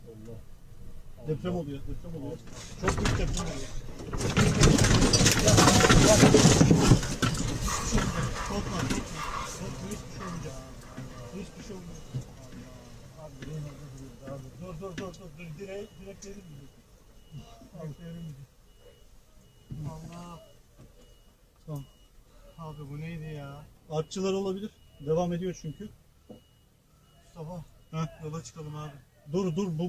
Allah. Deprem oluyor, deprem oluyor. Çok büyük deprem oluyor. Korkma, korkma. Korkma, hiçbir şey olmayacak. Hiçbir şey olmayacak. Dur, dur, dur, dur. dur. Direk, direklerim bizi. Allah. Tamam. Abi bu neydi ya? Artçılar olabilir. Devam ediyor çünkü. Mustafa Heh. yola çıkalım abi. Dur dur bu,